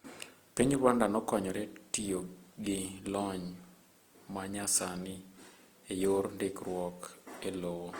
Piny Rwanda nokonyore tiyogi lony manyasani eyor ndikruok elowo.